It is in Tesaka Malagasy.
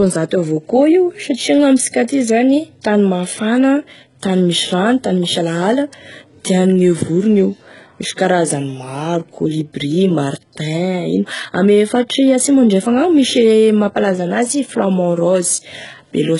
rozato eo avao koa io satria gn'amisika aty zany tany mafana tany misy rano tany misy ala ala tianigne vorogny io, misy karazany maro colibri martin ame faritry asimo andrefagny agny misy e mampalaza an'azy flamant rose Beloha